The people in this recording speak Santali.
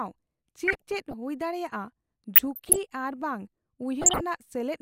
ᱪᱮᱫ ᱪᱮᱫ ᱦᱩᱭᱫᱟᱲᱮᱭᱟᱜ ᱡᱷᱩᱠᱤ ᱟᱨ ᱵᱟᱝ ᱩᱭᱦᱟᱹᱨ ᱟᱱᱟᱜ ᱥᱮᱞᱮᱫ